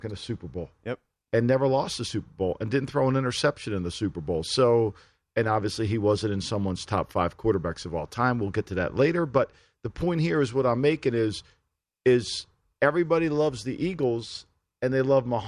in a Super Bowl. Yep. And never lost a Super Bowl and didn't throw an interception in the Super Bowl. So, and obviously he wasn't in someone's top five quarterbacks of all time. We'll get to that later. But the point here is what I'm making is, is everybody loves the Eagles and they love